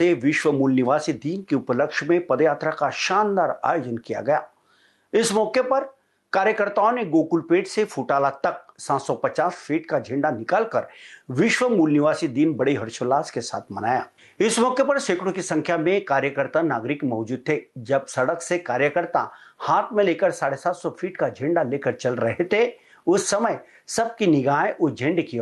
से विश्व मूल निवासी दिन के उपलक्ष्य में पदयात्रा का शानदार आयोजन किया गया इस मौके पर कार्यकर्ताओं ने गोकुलपेट से फुटाला तक 750 फीट का झंडा निकालकर विश्व मूल निवासी दिन बड़े हर्षोल्लास के साथ मनाया इस मौके पर सैकड़ों की संख्या में कार्यकर्ता नागरिक मौजूद थे जब सड़क से कार्यकर्ता हाथ में लेकर साढ़े सात सौ फीट का झंडा लेकर चल रहे थे उस समय सबकी निगाहें उस झंडे की